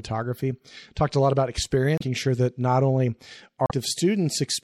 photography. Talked a lot about experience making sure that not only are students